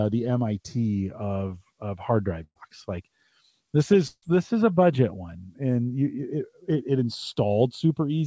uh, the MIT of of hard drive docks. Like this is this is a budget one, and you it, it, it installed super